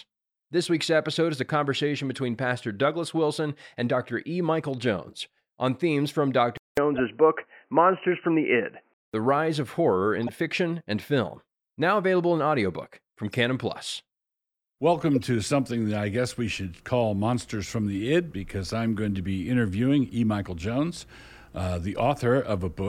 This week's episode is a conversation between Pastor Douglas Wilson and Dr. E. Michael Jones on themes from Dr. Jones's book, Monsters from the Id The Rise of Horror in Fiction and Film, now available in audiobook from Canon Plus. Welcome to something that I guess we should call Monsters from the Id because I'm going to be interviewing E. Michael Jones, uh, the author of a